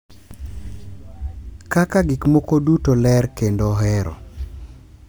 Kaka gik moko duto ler kendo ohero.